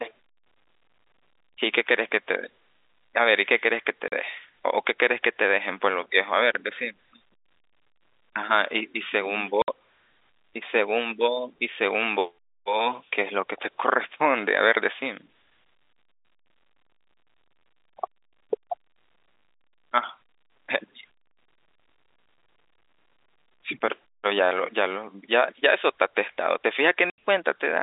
¿Y qué querés que te dé? A ver, ¿y qué querés que te dé? ¿O o qué querés que te dejen, pues, los viejos? A ver, decir. Ajá, y, y según vos. Y según vos, y según vo- vos, ¿qué es lo que te corresponde? A ver, decime. Ah. Sí, pero, pero ya lo, ya lo, ya, ya eso está testado. Te fijas que ni cuenta te